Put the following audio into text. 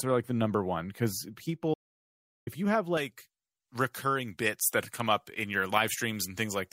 are like the number one because people, if you have like recurring bits that come up in your live streams and things like